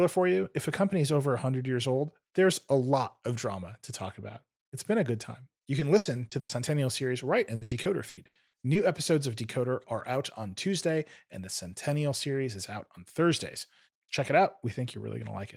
for you if a company is over 100 years old, there's a lot of drama to talk about. It's been a good time. You can listen to the Centennial series right in the Decoder feed. New episodes of Decoder are out on Tuesday, and the Centennial series is out on Thursdays. Check it out. We think you're really going to like